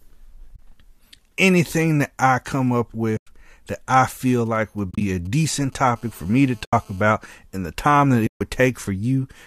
Anything that I come up with that I feel like would be a decent topic for me to talk about and the time that it would take for you